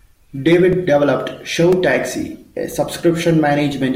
David developed ShowTaxi, a subscription management